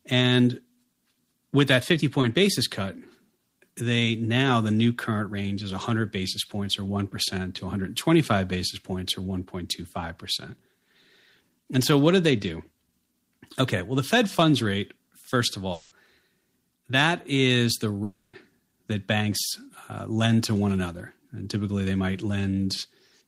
And with that 50 point basis cut, they now the new current range is 100 basis points or 1% to 125 basis points or 1.25%. And so what did they do? Okay, well, the Fed funds rate, first of all, that is the rate that banks uh, lend to one another. And typically they might lend,